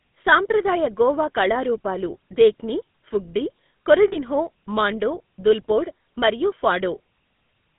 సంప్రదాయ గోవా కళారూపాలు దేఖ్ని, ఫుగ్డి, కొరిడిన్హో, మాండో, దుల్పోడ్ మరియు ఫాడో.